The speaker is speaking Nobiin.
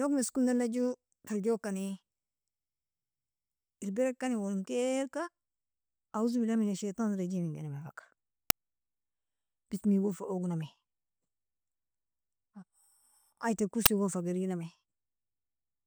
nog maskonla jotorjokani irbirkani, awalinkelka aaoz biallah min alshaytan alrajim ingnima faga, bismigon fa ognami, ayat alkursigon fagirinami